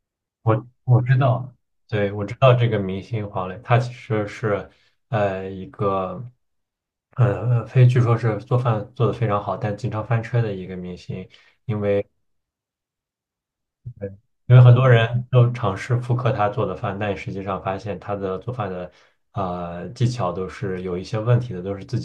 我我知道，对，我知道这个明星黄磊，他其实是呃一个，呃，非据说是做饭做得非常好，但经常翻车的一个明星。因为很多人都尝试复刻他做的饭，但实际上发现他的做饭的呃技巧都是有一些问题的，都是自